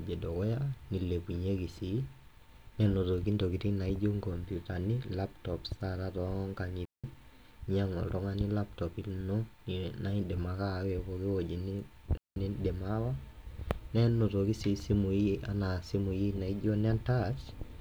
dukuya, neilepunyeki sii, nenotoki ntokitin naijo nkompitani laptops taata too nkang'itie, inyang'u oltungani laptop lino naa indim ake aawa eweji niindim aawa, nenotoki sii simuii anaa simui naijo ne ntaach,